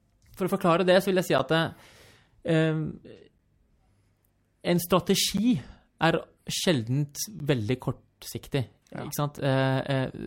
for å forklare det, så vil jeg si at um, en strategi er sjeldent veldig kortsiktig. Ja. Ikke sant? Eh, eh